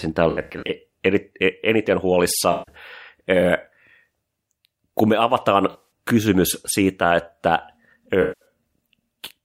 tällä hetkellä e, e, eniten huolissaan. Kun me avataan kysymys siitä, että